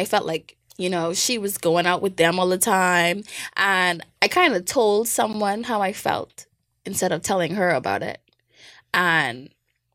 I felt like you know she was going out with them all the time, and I kind of told someone how I felt instead of telling her about it, and